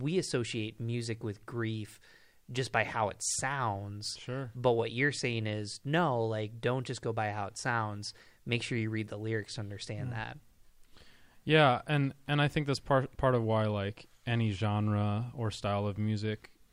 we associate music with grief just by how it sounds. Sure. But what you're saying is no, like don't just go by how it sounds. Make sure you read the lyrics to understand mm. that. Yeah, and and I think that's part part of why like any genre or style of music